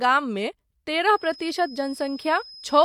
गाममे तरह प्रतिशत जनसंख्या छओ वर्षसँ कम